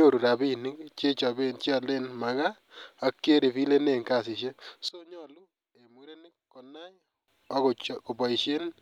rabinik cheoleen magaa ak cherifilenen kasisiek, so nyolu iih murenik konaai ak